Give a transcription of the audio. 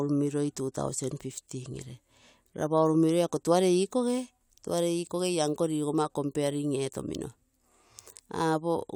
miroi, two thou fifteen gere, rabaul miroi, ako tuare ikoge ia nko rigomma comparing etomino, apoi